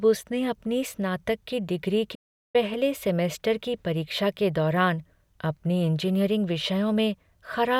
उसने अपनी स्नातक की डिग्री पहले सेमेस्टर की परीक्षा के दौरान अपने इंजीनियरिंग विषयों में खराब